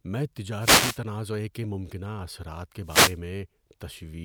میں تجارتی تنازعہ کے ممکنہ اثرات کے بارے میں تشویش